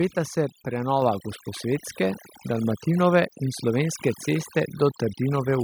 Obeta se prenova Gosposvetske, Dalmatinove in Slovenske ceste do Trdinove